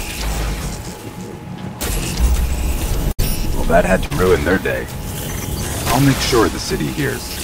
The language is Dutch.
Well, that had to ruin their day. I'll make sure the city hears.